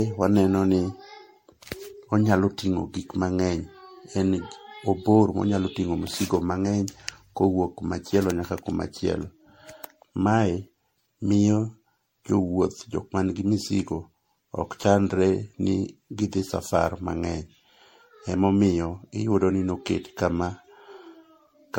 waneno ni onyalo ting'o gik mang'eny en obor monyalo ting'o msigo mang'eny kowuok kumachielo nyaka kumachielo. Mae miyo jowuoth jokmanigi misigo ok chandre ni gidhi safar mang'eny, emomiyo iyudo ni noket